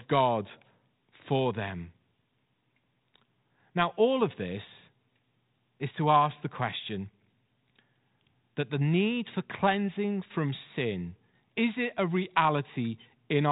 God for them. Now, all of this is to ask the question that the need for cleansing from sin is it a reality in